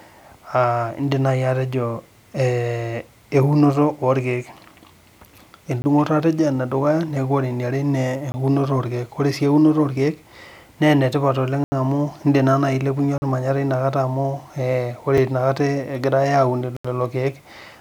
aa iindim nai atejo ee eunoto orkeek, endung'oto atejo ene dukuya neeku ore eniare nee eunoto oorkeek. Ore sii eunoto orkeek nee ene tipat oleng' amu indim naa nai ailepunye ormanyara inakata amu ee ore inakata ee egirai aaun lelo keek